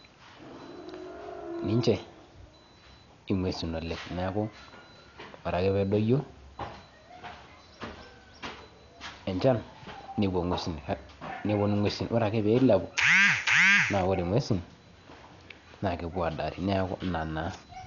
ninche ing'uesin oleng'. Neaku ore ake peedoyo enchan nepuo ng'uesin, nepuonu ng'uesin ore ake peeilepu naa ore ng'uesin naakepuo aadari neaku ina naa.